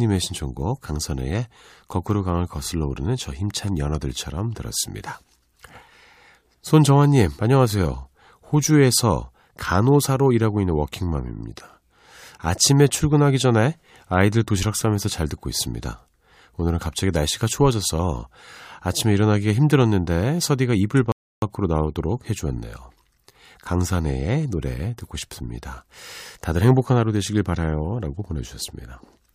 신청곡 강선의 거꾸로 강을 거슬러 오르는 저 힘찬 연어들처럼 들었습니다. 손정환님 안녕하세요. 호주에서 간호사로 일하고 있는 워킹맘입니다. 아침에 출근하기 전에 아이들 도시락 싸면서 잘 듣고 있습니다. 오늘은 갑자기 날씨가 추워져서 아침에 일어나기가 힘들었는데 서디가 이불 밖으로 나오도록 해주었네요. 강산의 노래 듣고 싶습니다. 다들 행복한 하루 되시길 바라요. 라고 보내주셨습니다.